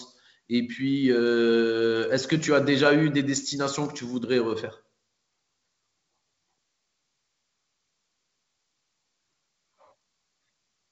Et puis, euh, est-ce que tu as déjà eu des destinations que tu voudrais refaire?